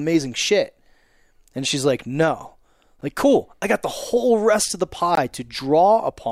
amazing shit. And she's like, no, like, cool, I got the whole rest of the pie to draw upon